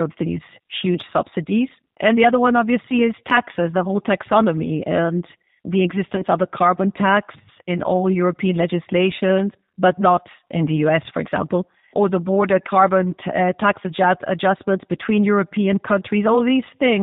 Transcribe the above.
of these huge subsidies. And the other one, obviously, is taxes, the whole taxonomy and the existence of a carbon tax in all European legislations, but not in the US, for example, or the border carbon t- uh, tax adjust- adjustments between European countries. All these things